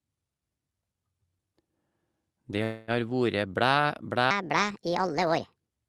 Det har vore blæ, blæ, blæ i alle år.